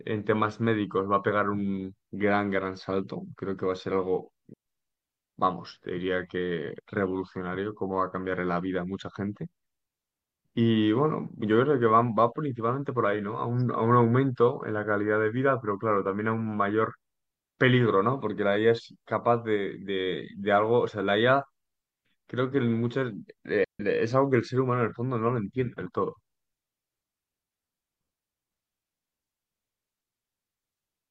en temas médicos, va a pegar un gran, gran salto. Creo que va a ser algo, vamos, te diría que revolucionario, cómo va a cambiar la vida a mucha gente. Y bueno, yo creo que va va principalmente por ahí, ¿no? A un, a un aumento en la calidad de vida, pero claro, también a un mayor peligro, ¿no? Porque la IA es capaz de, de, de algo, o sea, la IA creo que en muchas, eh, es algo que el ser humano en el fondo no lo entiende del todo.